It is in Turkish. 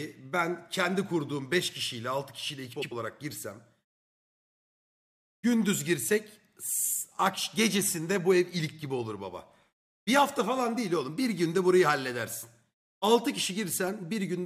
ben kendi kurduğum 5 kişiyle 6 kişiyle ekip olarak girsem gündüz girsek gecesinde bu ev ilik gibi olur baba. Bir hafta falan değil oğlum. Bir günde burayı halledersin. 6 kişi girsen bir günde